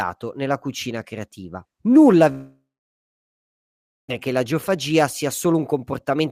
nella cucina creativa. Nulla che la geofagia sia solo un comportamento